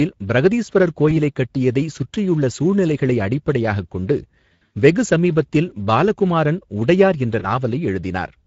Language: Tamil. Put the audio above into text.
பிரஹதீஸ்வரர் கோவிலைக் கட்டியதை சுற்றியுள்ள சூழ்நிலைகளை அடிப்படையாகக் கொண்டு வெகு சமீபத்தில் பாலகுமாரன் உடையார் என்ற நாவலை எழுதினார்.